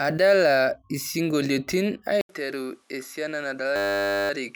adala isingolioitin aiteru esiana nadalareki